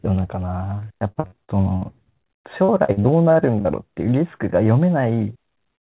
世の中な。やっぱ、その、将来どうなるんだろうっていうリスクが読めない、